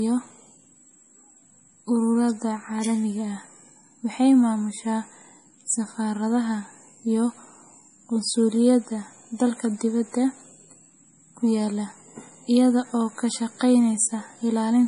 iyo ururada caalamiga ah. Waxay maamushaa safaaradaha iyo qunsuliyadaha dalka dibadda ku yaalla, iyada oo ka shaqeynaysa ilaalinta